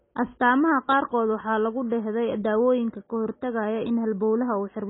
Astaamaha qaarkood waxaa lagu dahaadhay daawooyin ka hortagaya in halbowlaha uu xirmo